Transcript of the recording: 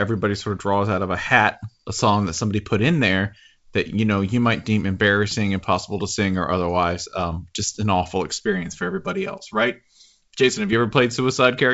everybody sort of draws out of a hat a song that somebody put in there, that you know you might deem embarrassing, impossible to sing, or otherwise um, just an awful experience for everybody else, right? Jason, have you ever played suicide